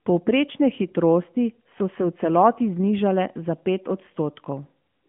Povprečne hitrosti so se v celoti znižale za pet odstotkov.